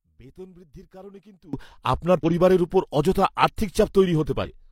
বেতন বৃদ্ধির কারণে কিন্তু আপনার পরিবারের উপর অযথা আর্থিক চাপ তৈরি হতে পারে।